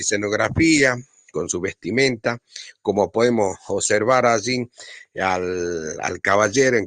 escenografía, con su vestimenta, como podemos observar allí al, al caballero en